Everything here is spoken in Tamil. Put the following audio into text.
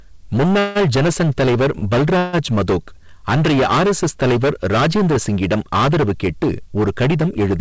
முன்னாள் ஜனசங் தலைவர் பல்ராஜ் மதோக் அன்றைய ஆர்எஸ்எஸ் தலைவர் ராஜேந்திர சிங்கிடம் ஆதரவு கேட்டு ஒரு கடிதம்